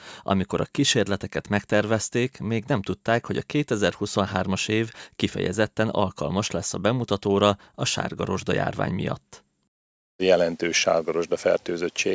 Amikor a kísérleteket megtervezték, még nem tudták, hogy a 2023-as év kifejezetten alkalmas lesz a bemutatóra a sárgarosda járvány miatt jelentős sárgarosda fertőzöttséget